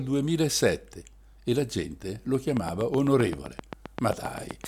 2007 e la gente lo chiamava onorevole. Ma dai!